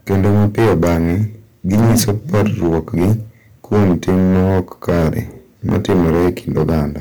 Kendo mapiyo bang’e, ginyiso parruokgi kuom tim ma ok kare ma timore e kind oganda.